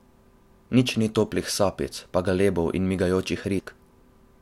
Nič ni toplih sapic, pa galebov in migajočih ritk.